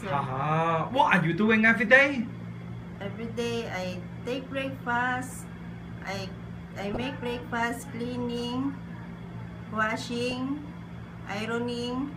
sir. Uh -huh. What are you doing every day? Every day I take breakfast, I, I make breakfast, cleaning, washing, ironing,